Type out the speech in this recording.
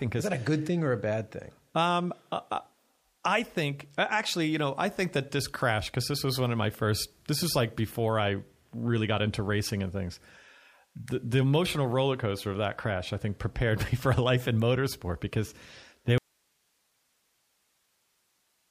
because. Is that a good thing or a bad thing? Um, uh, uh, I think uh, actually, you know, I think that this crash because this was one of my first. This was like before I really got into racing and things. The, the emotional roller coaster of that crash, I think, prepared me for a life in motorsport because there